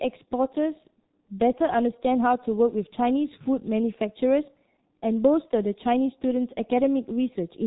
exporters better understand how to work with Chinese food manufacturers and bolster the Chinese student's academic research